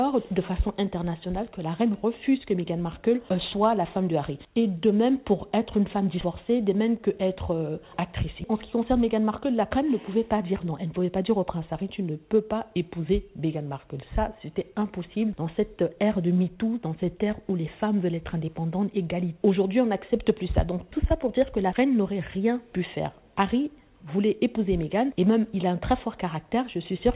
de façon internationale, que la reine refuse que Meghan Markle euh, soit la femme de Harry. Et de même pour être une femme divorcée, de même que être euh, actrice. En ce qui concerne Meghan Markle, la reine ne pouvait pas dire non. Elle ne pouvait pas dire au prince Harry, tu ne peux pas épouser Meghan Markle. Ça, c'était impossible dans cette ère de MeToo, dans cette ère où les femmes veulent être indépendantes, égales. Aujourd'hui, on n'accepte plus ça. Donc tout ça pour dire que la reine n'aurait rien pu faire. Harry voulait épouser Meghan et même il a un très fort caractère, je suis sûre